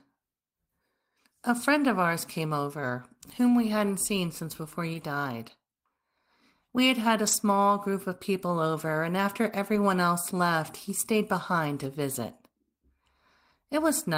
A friend of ours came over, whom we hadn't seen since before you died. We had had a small group of people over, and after everyone else left, he stayed behind to visit. It was